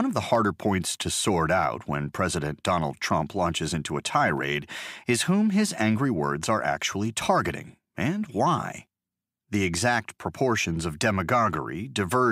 of the harder points to sort out when President Donald Trump launches into a tirade is whom his angry words are actually targeting and why. The exact proportions of demagoguery, diversion,